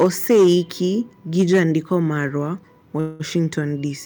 Oseiki gi jandiko marwa, Washington DC.